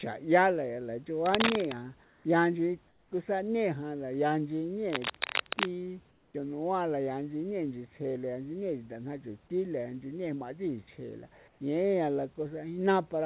cha' yaa la la chugua ñe'a yaa nchi ku sane jan la yaa nchi ne thi thunua la yaa nchii ne nchisje yaa nchiñee la ndajna chuthi la nchine jma sichje la ñe'ea la cosa jina para